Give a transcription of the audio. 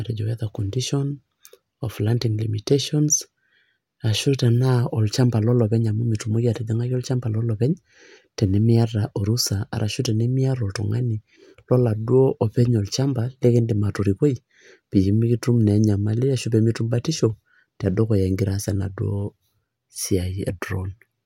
atejo weather conditions ashu tanaolchamba lolopeny amu mitumoki olopeny tenemiata orusa liar oltungani loladuo openy olchamba likindim atorikoi pemeitum naa enyamali ashu pemitum batisho tedukuya ingira aas enaduo siai e drawn